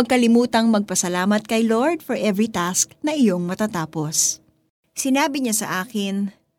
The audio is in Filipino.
kalimutang magpasalamat kay Lord for every task na iyong matatapos. Sinabi niya sa akin,